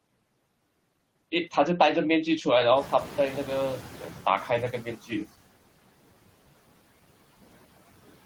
一他就戴着面具出来，然后他戴那个呃打开那个面具，